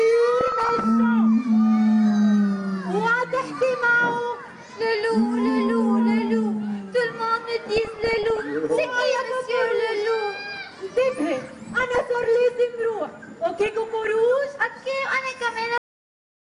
مشا اوعى تحكي معه لولو لولو Bêtise, Loulou يا qui, monsieur لولو تفهم انا صار لازم روح اوكي كوكوروش اوكي انا كمان رح